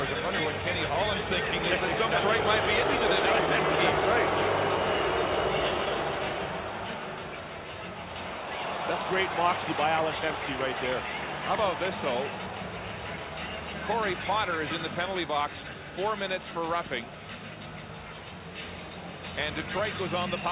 I wonder what Kenny Holland's thinking. there so much Detroit might be interested in him. great moxie by Ales Hemsky right there. How about this, though? Corey Potter is in the penalty box. Four minutes for roughing. And Detroit goes on the